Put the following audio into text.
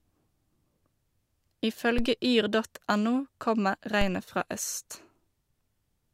I følge yr.no kommer regnet fra øst.